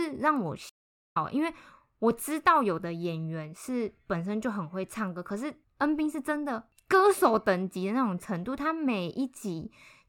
让我吓到，因为我知道有的演员是本身就很会唱歌，可是恩斌是真的歌手等级的那种程度，他每一集